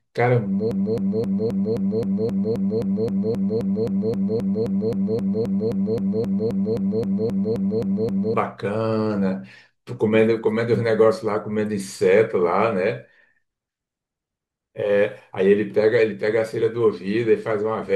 Cara, muito, bacana, comendo, comendo os negócios lá, comendo inseto lá, né? É, aí ele pega, ele pega a cera do ouvido e faz uma